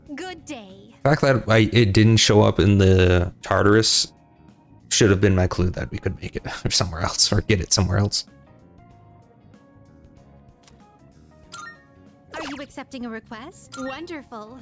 Good day. The fact that I, it didn't show up in the Tartarus should have been my clue that we could make it somewhere else or get it somewhere else. Are you accepting a request? Wonderful.